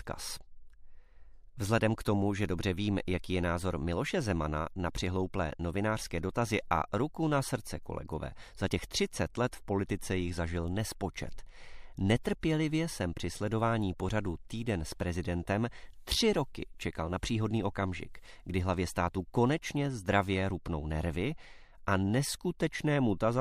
odkaz. Vzhledem k tomu, že dobře vím, jaký je názor Miloše Zemana na přihlouplé novinářské dotazy a ruku na srdce kolegové, za těch 30 let v politice jich zažil nespočet. Netrpělivě jsem při sledování pořadu Týden s prezidentem tři roky čekal na příhodný okamžik, kdy hlavě státu konečně zdravě rupnou nervy, a neskutečnému